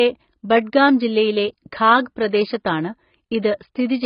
ബഡ്ഗാം ജില്ലയിലെ ഖാഗ് പ്രദേശത്താണ് ഇത് സ്ഥിതി